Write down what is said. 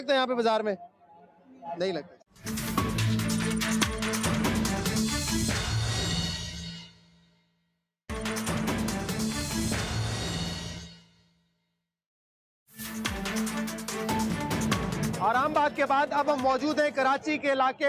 लगता यहाँ पे बाजार में नहीं लगता आरामबाग के बाद अब हम मौजूद हैं कराची के इलाके